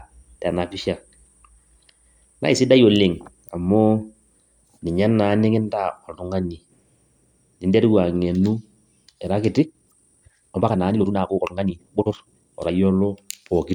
tenapisha. Na sidai oleng, amu ninye naa nikintaa oltung'ani. Ninteru ang'enu ira kiti, ompaka naa nilotu naa aku oltung'ani botor, otayiolo pooki